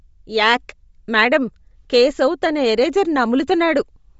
యాక్! Madam, Keshav తన eraser నములుతున్నాడు.